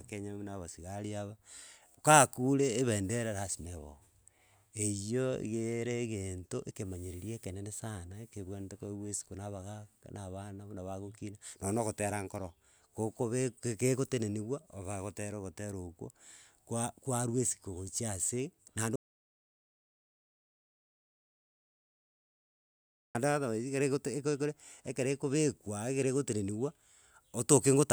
kenya n buna abasigari aba, n kakure ebendera lasima ebe oo, eywo iga ere egento, ekemanyereri ekenene sana ekebwenete koewa esiko na abagaka na abana buna bagokina nonya na ogotera nkoroo. Gokobeka gegoteneniwa, obagotera ogotera okwo, kwa kwarwa esiko gochia ase naende naende otherwise, ekere egote egokore ekero ekobekwa, egere egoteneniwa, otoke